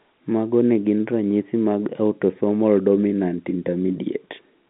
Mage magin ranyisi mag Autosomal dominant intermediate